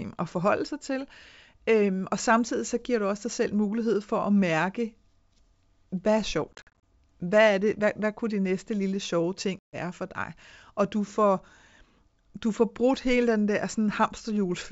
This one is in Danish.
at forholde sig til. Øhm, og samtidig så giver du også dig selv mulighed for at mærke, hvad er sjovt? Hvad, er det, hvad, hvad kunne det næste lille sjove ting være for dig? Og du får, du får brudt hele den der sådan hamsterhjulsfølelse